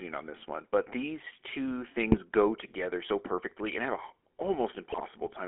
on this one, but these two things go together so perfectly and have a almost impossible time